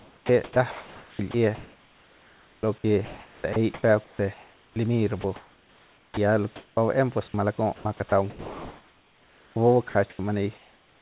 kje ndajap xil'ie lo ke l'ey peuk se limy rapu ya lo ke kuabaem pues malaku ma kataung kupu kupu bakja chu mani